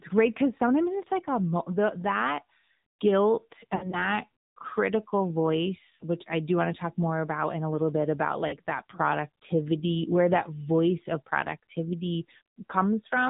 right? Because sometimes it's like a mo- the, that guilt and that critical voice, which I do want to talk more about in a little bit about like that productivity, where that voice of productivity comes from,